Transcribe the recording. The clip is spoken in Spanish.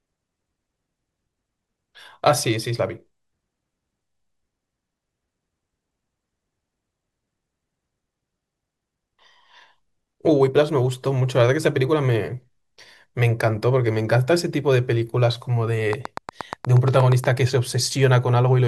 Ah, sí, sí, la vi. Uy, Plus me gustó mucho. La verdad que esa película me, Me encantó, porque me encanta ese tipo de películas como de, de un protagonista que se obsesiona con algo y lo